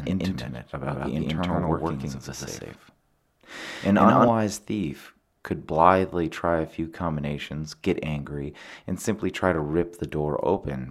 and intimate about the internal workings of the safe. An unwise thief could blithely try a few combinations, get angry, and simply try to rip the door open